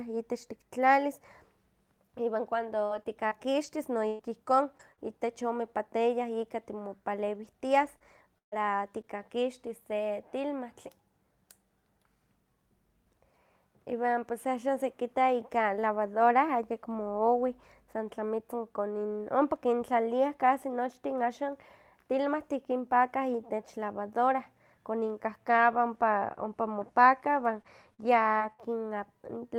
itech tik tlalis, iwan cuando tikakixtis noihki ihkon, itech ome bateyah ika timopalewihtias para tikakixtis se tilmahtli. Iwan pus axan sekita ika lavadora ayekmo owi, san tlamitzin ompa kintlalia casi nochtin axan tilmahtih kinpakah itech lavadora, koninkahkawah ompa mopakah iwan ya lavadora kina-